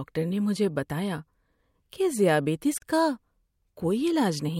doctor نے مجھے بتایا کہ ذیابیطس کا کوئی علاج نہیں